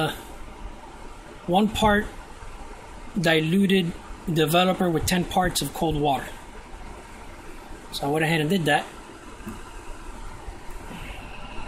one part diluted developer with 10 parts of cold water. So I went ahead and did that